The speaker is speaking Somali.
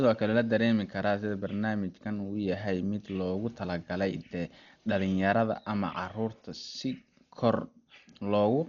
sidoo kale la dareemi karaa in barnaamijkan uu yahay mid loogu talagalay dhalinyarada ama caruurta, si kor loogu